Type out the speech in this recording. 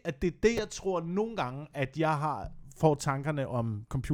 at det er det, jeg tror nogle gange, at jeg har får tankerne om